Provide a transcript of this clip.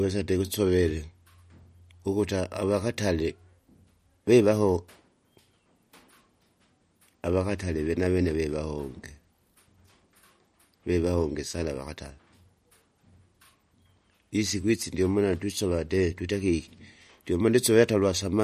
ndiwesa ndikusovere ukuta avakatale vivaho avakatale vinavene vivahonge vivahonge sana avakatale. Isiku isi ndiomaana twisova ndee twita keki, ndiomaana isove hata ulyasamani